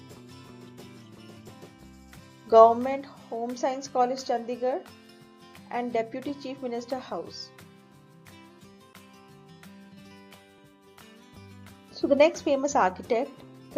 Government Home Science College Chandigarh and Deputy Chief Minister House. So the next famous architect